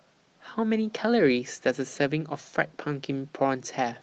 How Many Calories Does A Serving of Fried Pumpkin Prawns Have